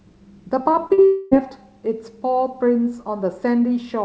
the puppy left its paw prints on the sandy shore